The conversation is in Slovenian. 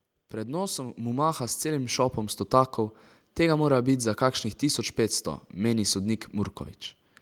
Pred nosom mu maha s celim šopom stotakov, tega mora bit za kakšnih tisoč petsto, meni sodnik Murkovič.